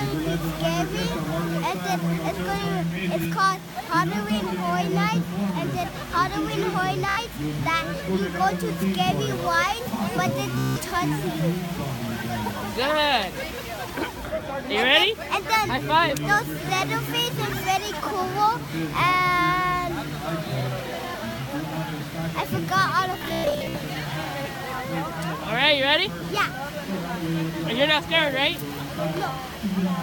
gonna be scary and then it's gonna it's called Halloween Horror Night and then Halloween Horror Night that you go to scary white but they touch you. Good. you ready? And then High five. those Leatherface are very Cool and right, you ready? Yeah. And you're not scared, right? No.